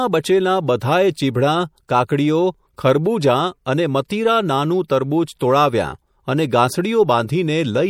બચેલાં બધાંયે ચીભડાં, કાકડીઓ, ખરબૂજાં અને મતીરાં નાનું તરબૂચ તોળાવ્યાં અને ગાંસડીઓ બાંધીને